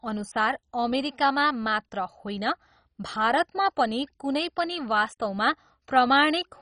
देखेअनुसार अमेरिकामा मात्र होइन, भारतमा पनि कुनै पनि वास्तवमा प्रमाणिक